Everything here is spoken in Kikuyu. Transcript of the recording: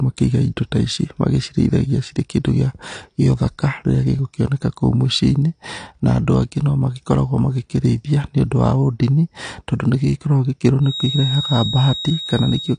makĩigaga indo ta ici, magĩcirĩithathagia cirĩ kindũ gĩa ũthaka rĩrĩa gĩgũkioneka kũu mũciĩ-inĩ. Na andũ angĩ nĩ magĩkoragwo magĩkĩrĩithia nĩũndũ wa ũdini tondũ nĩ igĩkoragwo gĩkirwo nĩgĩkĩrehaga bahati kana nĩkĩo